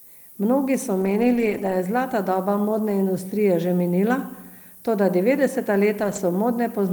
Mnogi so menili, da je zlata doba modne industrije že minila, toda devetdeseta leta so modne